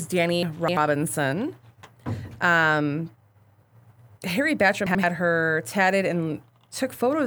Danny Robinson. Um, Harry Batram had her tatted and took photos